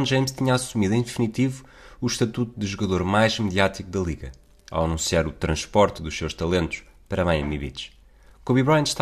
James tinha assumido em definitivo o estatuto de jogador mais mediático da liga ao anunciar o transporte dos seus talentos para Miami Beach. Kobe Bryant estava